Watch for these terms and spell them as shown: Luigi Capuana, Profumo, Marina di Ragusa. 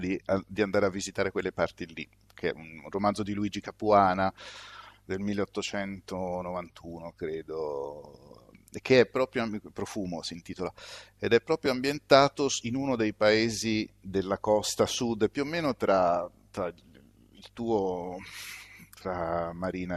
di, di andare a visitare quelle parti lì, che è un romanzo di Luigi Capuana del 1891, credo, che è proprio ambi- Profumo si intitola, ed è proprio ambientato in uno dei paesi della costa sud, più o meno tra tra il tuo tra Marina